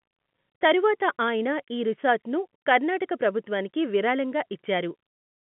తరువాత ఆయన ఈ రిసార్ట్ను కర్ణాటక ప్రభుత్వానికి విరాళంగా ఇచ్చారు.